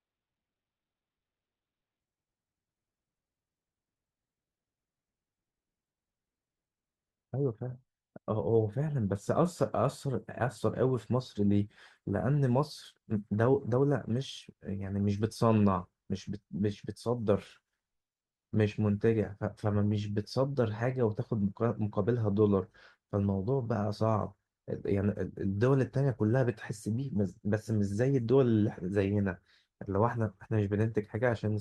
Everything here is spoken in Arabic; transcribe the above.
ايوه اه هو فعلا بس أثر أثر أثر قوي في مصر ليه؟ لأن مصر دو دولة مش يعني مش بتصنع مش بت مش بتصدر مش منتجع ف- فما مش بتصدر حاجة وتاخد مقا- مقابلها دولار فالموضوع بقى صعب ال- يعني ال- الدول التانية كلها بتحس بيه بس بس مش زي الدول اللي إحنا- زينا لو احنا احنا مش بننتج حاجة عشان